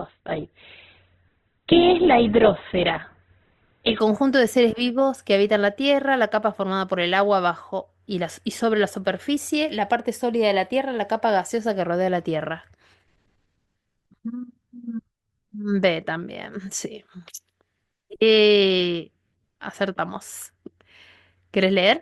sos ahí. ¿Qué es la hidrosfera? El conjunto de seres vivos que habitan la Tierra, la capa formada por el agua bajo y, las- y sobre la superficie, la parte sólida de la Tierra, la capa gaseosa que rodea la Tierra. Mm, B también, sí. Eh, acertamos. ¿Querés leer?